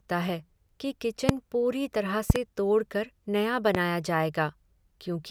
है की किचन पूरी तरह से तोड़ कर नया बनाया जाएगा क्योंकि